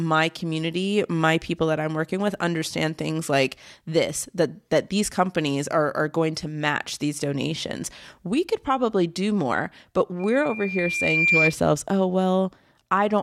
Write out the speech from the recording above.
my community, my people that I'm working with understand things like this, that that these companies are are going to match these donations. We could probably do more, but we're over here saying to ourselves, "Oh, well, I don't